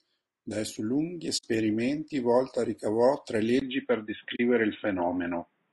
Dai suoi lunghi esperimenti Volta ricavò tre leggi per descrivere il fenomeno.